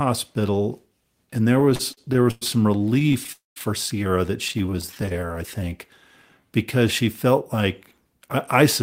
hospital, and there was there was some relief for Sierra that she was there. I think because she felt like I, I